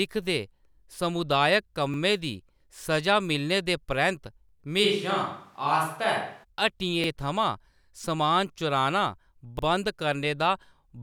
ते समुदायक कम्मै दी सʼजा मिलने दे परैंत्त म्हेशां आस्तै हट्टियें थमां समान चुराना बंद करने दा